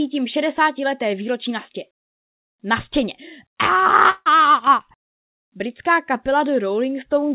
tím 60-leté výročí na stě. Na stěně. Aaaa! Britská kapela The Rolling Stones